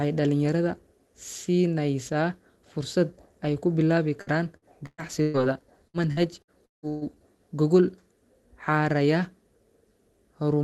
dhalinyarada siinaysaa fursad ay ku bilaabi karaan ganacsigooda manhaj u gogol xaaraya horumar